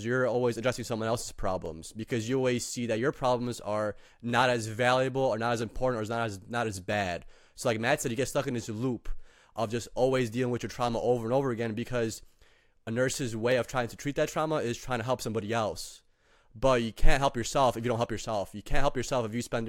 You're always addressing someone else's problems because you always see that your problems are not as valuable or not as important or not as not as bad. So like Matt said, you get stuck in this loop of just always dealing with your trauma over and over again because a nurse's way of trying to treat that trauma is trying to help somebody else. But you can't help yourself if you don't help yourself. You can't help yourself if you spend